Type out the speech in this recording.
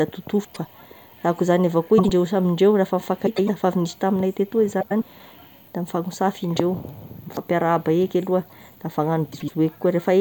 da totofa, da akoa zany avao koa indreo samy indreo rehefa mifankahita efa avy nisy tamignay tetoy zany da mifampisafa indreo, mifampiarahaba eky aloha da mifagnano bisou eiky koa, rehefa